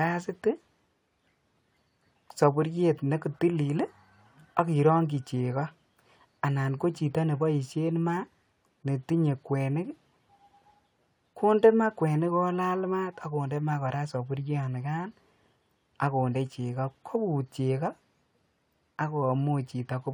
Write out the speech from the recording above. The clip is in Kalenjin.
kasiti soburyet nekotilil lii ak ironki cheko anan ko chito neboishen maa netinye kwenik konde maa kwenik kolal maat ak konde maa Koraa soburyo nikan Nii ak konde cheko kokut cheko akomuchi chito